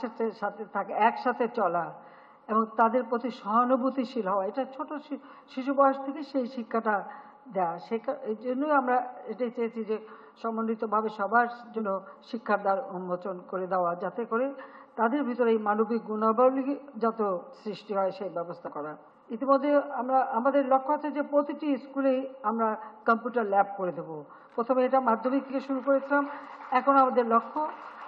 কাছের সাথে থাকে একসাথে চলা এবং তাদের প্রতি সহানুভূতিশীল হওয়া এটা ছোট শিশু বয়স থেকেই সেই শিক্ষাটা দেয়া সে এই জন্যই আমরা এটাই চেয়েছি যে সমন্বিতভাবে সবার জন্য শিক্ষার দ্বার উন্মোচন করে দেওয়া যাতে করে তাদের ভিতরে এই মানবিক গুণাবলী যত সৃষ্টি হয় সেই ব্যবস্থা করা ইতিমধ্যে আমরা আমাদের লক্ষ্য আছে যে প্রতিটি স্কুলেই আমরা কম্পিউটার ল্যাব করে দেব প্রথমে এটা মাধ্যমিক থেকে শুরু করেছিলাম এখন আমাদের লক্ষ্য